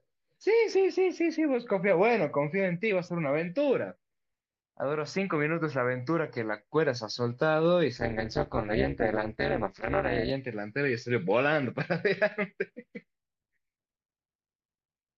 Sí, sí, sí, sí, sí, vos confía, bueno, confío en ti, va a ser una aventura. Duró cinco minutos la aventura que la cuerda se ha soltado y se enganchó con la llanta delantera y me frenó la llanta delantera y estoy volando para allá.